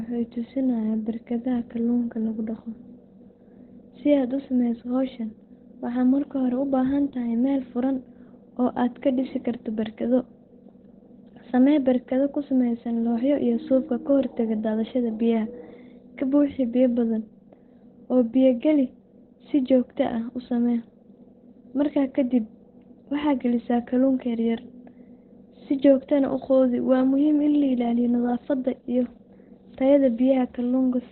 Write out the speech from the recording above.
wuxu tusinaaya barkadaha kaluunka laagu dhaaqo. sidaad uu sameyso howshaan waxad maarka hoore uu bahaan tahay meel furaan oo aad kaa dhisi kaarto barkaado. saame barkaado kaa sameysan nocyo iyo sufkaa kahortaago dadashaada biyaha. kaa buxi biya badaan oo biya gaali sii jogta aah uusame. markaa kadiib waxa gaalisa kalunka yaar sii jogta naa u qudii waa muhiim iin laa ilaliyo nadafada iyo tayada biyaha kalunka